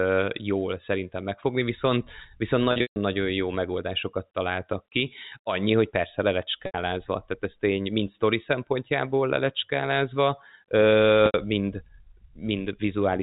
uh, jól szerintem megfogni, viszont, viszont nagyon-nagyon jó megoldásokat találtak ki, annyi, hogy persze le tehát ez tény mind sztori szempontjából le uh, mind, mind vizuális